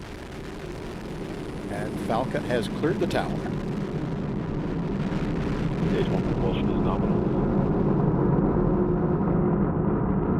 And Falcon has cleared the tower. Stage one propulsion is nominal.